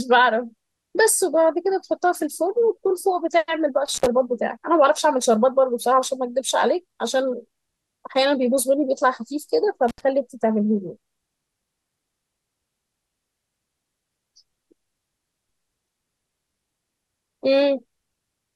بعرف بس وبعد كده تحطها في الفرن وتكون فوق بتعمل بقى الشربات بتاعك انا ما بعرفش اعمل شربات برضه بصراحه عشان ما اكدبش عليك عشان احيانا بيبوظ مني بيطلع خفيف كده فبخلي انت تعمليه لي امم